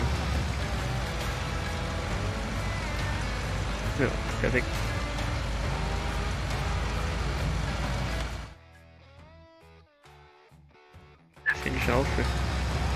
Ja, perfekt. Das finde ich auch schön.